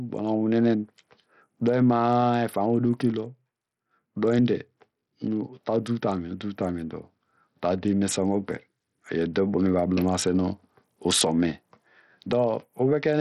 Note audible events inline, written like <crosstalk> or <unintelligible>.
onwunenen mudo onyma a ifanynodekela doynde utaduvta min uduvtamind uta deinymese omogber <unintelligible> oyodebowablasen usome dọ iweken